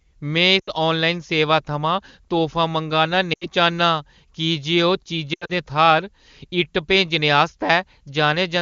में इस आनलाइन सेवा थमां तोह्फा मंगाना चाह्न्नां की जे ओह् चीजा दे थाह्‌र इट्ट भेजने आस्तै जाने